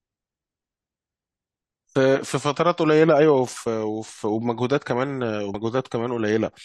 في في فترات قليلة أيوة وفي وفي وبمجهودات كمان وبمجهودات كمان قليلة